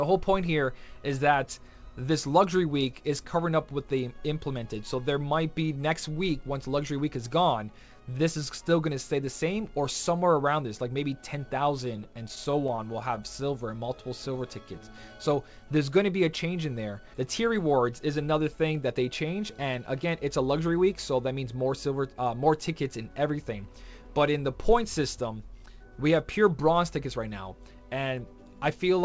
whole point here is that this luxury week is covering up what they implemented. So there might be next week, once luxury week is gone, this is still going to stay the same or somewhere around this, like maybe 10,000 and so on will have silver and multiple silver tickets. So there's going to be a change in there. The tier rewards is another thing that they change. And again, it's a luxury week. So that means more silver, uh, more tickets and everything. But in the point system, we have pure bronze tickets right now. And I feel